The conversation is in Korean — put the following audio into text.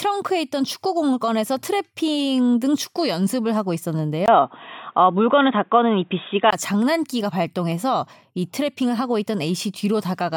트렁크에 있던 축구공을 꺼내서 트래핑 등 축구 연습을 하고 있었는데요. 어, 물건을 다 꺼낸 이 B씨가 장난기가 발동해서 이 트래핑을 하고 있던 A씨 뒤로 다가가서